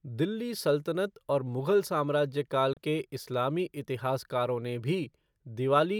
दिल्ली सल्तनत और मुगल साम्राज्य काल के इस्लामी इतिहासकारों ने भी दिवाली